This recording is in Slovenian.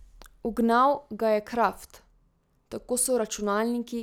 Ugnal ga je Kraft: 'Tako so računalniki